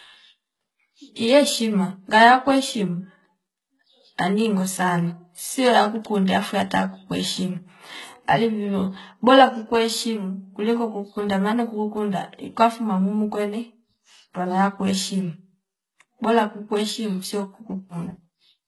yeshima ngaya kuheshimu aningo sana siyo yakukundiya ndafu yata kuheshimu ali vivo bola kuku heshimu kuliko kunkunda maana kuku kunda ikafuma mumu kweni pano yakuheshimu bola kuku heshimu sio kukula